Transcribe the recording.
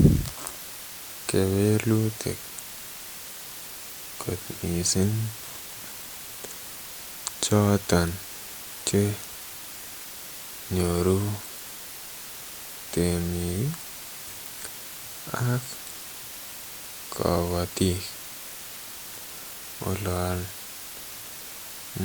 kewelutik kot mising choton Che nyoru temik ak kabatik olon